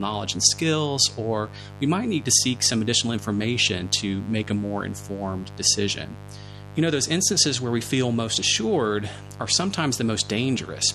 knowledge and skills, or we might need to seek some additional information to make a more informed decision. You know, those instances where we feel most assured are sometimes the most dangerous